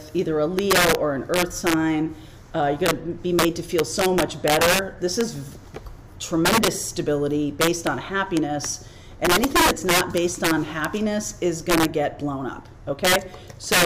either a Leo or an Earth sign. Uh, you're going to be made to feel so much better. This is tremendous stability based on happiness, and anything that's not based on happiness is going to get blown up. Okay, so